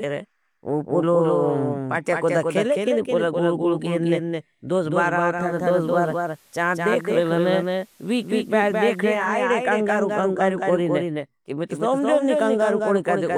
फेर वो पूलो पाट्या कोड़ा खेले की नहीं, पूला गुर्गुर गेन नहीं दोज बारा उठाने, दोज बारा, चान देख रहे लो नहीं। वीच वीच बारा देखने, आईडे कंगारू कंगारू कोरी नहीं मैं तो सोम्झो नहीं कंगारू कोनी काई देखो